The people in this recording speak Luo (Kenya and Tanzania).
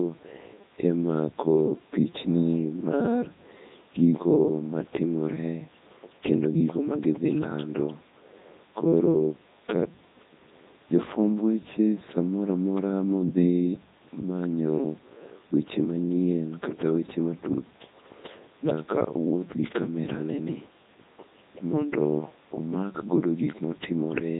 emako pichni mar gigo matimore kendo gigo magidhi lando. Koro jofuamb weche samoro amora magidhi manyo weche manyien kata weche matuch nyaka ouoth gi camera neni mondo omak godo gik ma otimore